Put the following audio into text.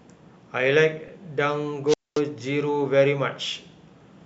I like Dangojiru very much